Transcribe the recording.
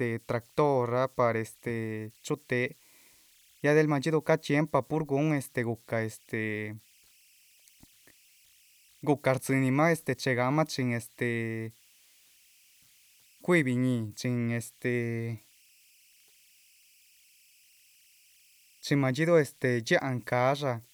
tractoraa par este chuhutéhe ya del madxídu ca´chxiempa pur gun este guca stzíninmah chéhegan mah este chuhí biñíhi chin este, chin madxídu dxiáhan cadxá.